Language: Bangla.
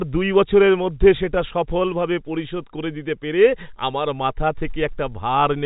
দু'বছরের মধ্যে সেটা সফলভাবে পরিশোধ করে দিতে পেরে আমার মাথা থেকে একটা ভার